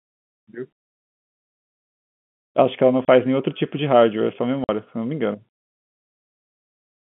Entendeu? Acho que ela não faz nenhum outro tipo de hardware, é só memória, se eu não me engano.